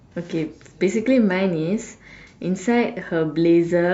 okay basically mine is inside her blazer